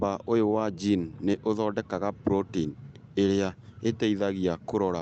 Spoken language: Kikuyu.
ũyũ wa gene nĩ ũthondekaga protein ĩrĩa ĩteithagia kũrora